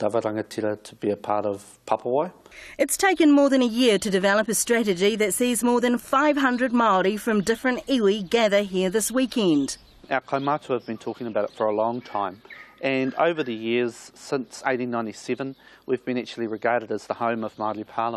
Davao rangatira to be a part of Papawai. It's taken more than a year to develop a strategy that sees more than 500 Māori from different iwi gather here this weekend. Our kaumātua have been talking about it for a long time and over the years, since 1897, we've been actually regarded as the home of Māori Parliament.